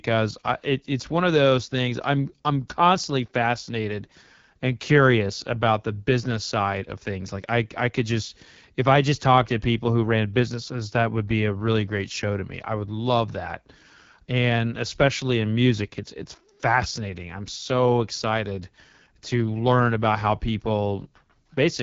because I, it, it's one of those things I'm I'm constantly fascinated and curious about the business side of things. Like I I could just if I just talked to people who ran businesses, that would be a really great show to me. I would love that. And especially in music, it's it's fascinating. I'm so excited to learn about how people